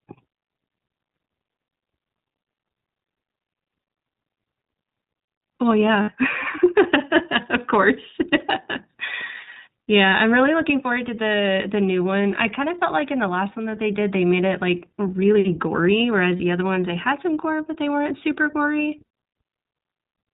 Oh yeah. Of course. Yeah, I'm really looking forward to the the new one. I kind of felt like in the last one that they did, they made it like really gory, whereas the other ones they had some gore, but they weren't super gory.